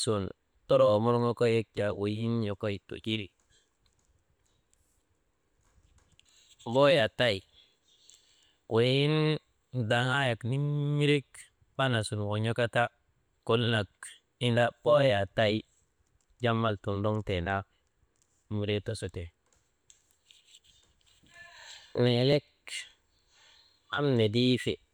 toroo morŋoka yak jaa weyiŋ yokoy tojiri. Booyoo tay weyiŋ daŋaayek nimirek buna sun won̰okata kol nat inda booyaa tay jamal tondroŋtee naa nimiree tisote. Weelek am nediife